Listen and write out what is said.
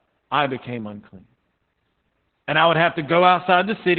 I became unclean. And I would have to go outside the city.